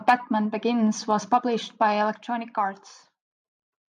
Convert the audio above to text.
"Batman Begins" was published by Electronic Arts.